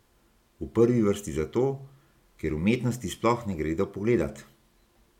V prvi vrsti zato, ker umetnosti sploh ne gredo pogledat!